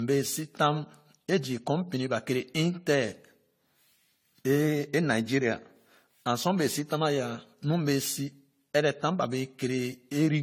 bee sitama é zii compini ba kerɛ intell é Nigeria and sor m bee sitam a yah nu m bee so ɛrɛ tam bɛ bee kɛrɛ é